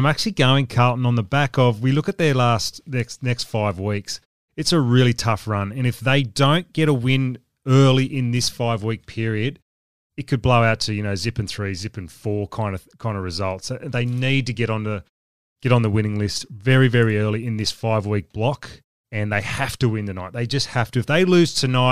I'm actually going Carlton on the back of. We look at their last next next five weeks. It's a really tough run, and if they don't get a win early in this five week period, it could blow out to you know zip and three, zip and four kind of kind of results. They need to get on the get on the winning list very very early in this five week block and they have to win tonight. They just have to. If they lose tonight,